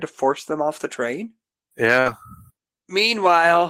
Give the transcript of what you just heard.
to force them off the train?" Yeah. Meanwhile,